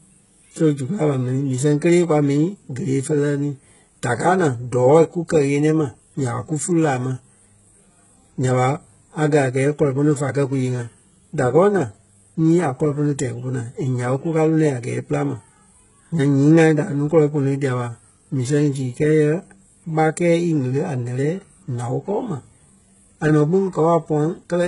So zu kulai ɓa mɛni mii sɛŋ kélee kwa mii kélee fé nɛlɛɛ ni. Da káa naa dɔɔi kú kɛ ɣeniɛi ma nya ɓa kú fúlu-laa ma. Nya ɓa a gaa a gɛɛ kɔɔ pono fe kɛ̀ kúyee-ŋa. Da kɔɔ naa nyii a kɔlɔ pono tɛɛ kúpɔ naa and nya ɓé kukaa lonôi a gɛɛ e pîlaŋ ma. Nyaŋ ǹyii ŋai da nuu kɔlɔ póno dia ɓa mii sɛŋ sii kɛɛ yɛ ɓá kɛɛ í ɣili a nɛ́lɛɛ ǹao kɔɔ ma a ni ma kpîŋ kɔɔ a pûaŋ kɛlɛ